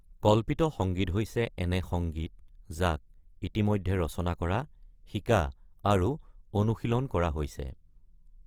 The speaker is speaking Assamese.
কল্পিত সঙ্গীত হৈছে এনে সংগীত যি ইতিমধ্যে ৰচনা, শিকা আৰু অনুশীলন কৰা হৈছে।